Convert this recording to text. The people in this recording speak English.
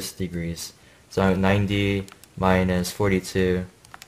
this degrees. So 90 minus 42,